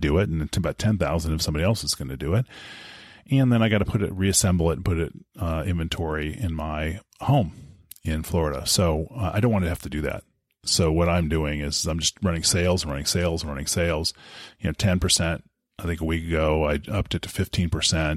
do it, and about ten thousand if somebody else is going to do it. And then I got to put it, reassemble it, and put it uh, inventory in my home in Florida. So uh, I don't want to have to do that. So what I'm doing is I'm just running sales, running sales, running sales. You know, ten percent. I think a week ago I upped it to fifteen percent,